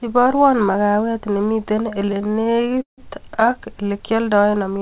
Iborwo makawet nimiten lelekit ak lekioldoen